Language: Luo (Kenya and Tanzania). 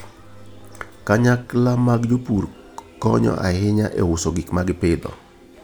Kanyakla mag jopur konyo ahinya e uso gik ma gipidho.